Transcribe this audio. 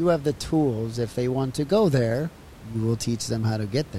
have the tools if they want to go there. You will teach them how to get